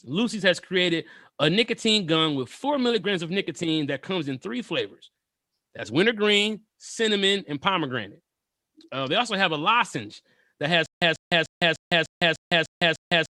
Lucy's has created a nicotine gum with four milligrams of nicotine that comes in three flavors. That's wintergreen, cinnamon, and pomegranate. Uh, they also have a lozenge that has